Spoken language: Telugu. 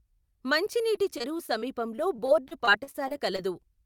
మంచినీటి చెరువు సమీపంలో బోర్డు పాఠశాల కలదు.